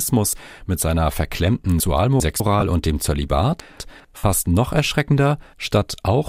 mit seiner verklemmten Sexualmoral und dem Zölibat? Fast noch erschreckender, statt auch